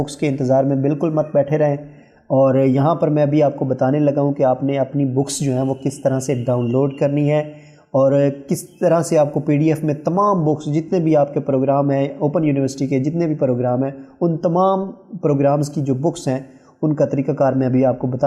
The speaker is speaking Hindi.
बुक्स के इंतज़ार में बिल्कुल मत बैठे रहें और यहाँ पर मैं अभी आपको बताने लगा हूँ कि आपने अपनी बुक्स जो हैं वो किस तरह से डाउनलोड करनी है और किस तरह से आपको पीडीएफ में तमाम बुक्स जितने भी आपके प्रोग्राम हैं ओपन यूनिवर्सिटी के जितने भी प्रोग्राम हैं उन तमाम प्रोग्राम्स की जो बुक्स हैं उनका तरीकाकार मैं अभी आपको बताने